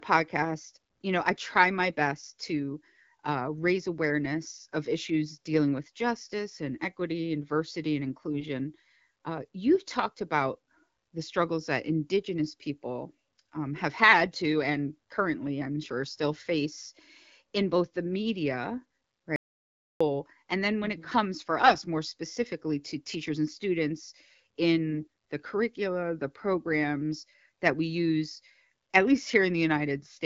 podcast, you know, I try my best to uh, raise awareness of issues dealing with justice and equity and diversity and inclusion. Uh, you've talked about the struggles that Indigenous people um, have had to and currently, I'm sure, still face in both the media, right, whole, and then when it mm-hmm. comes for us more specifically to teachers and students in the curricula, the programs that we use, at least here in the United